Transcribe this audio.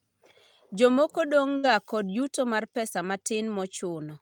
Jomoko dong' ga kod yuto mar pesa matin mochuno